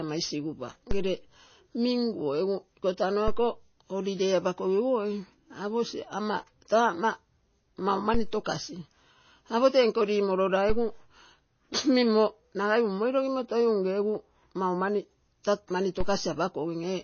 isigupa gere minguo egu ikotano ako holiday apakogiguoi aposi ama ta ama mau mani tokasi apo renko limorora egu mimmo nagai umm toi moirogimo unge egu ta manitokasi apkogim,